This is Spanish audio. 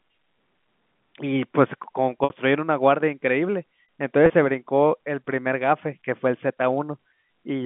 y pues con construir una guardia increíble. Entonces se brincó el primer gafe, que fue el Z1, y